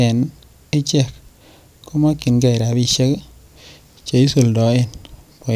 en ichek komakjingei rapishek cheisuldaen